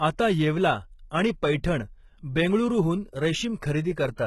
आता येवला आणि पैठण बेंगळुरूहून रेस्कीम खरेदी करतात.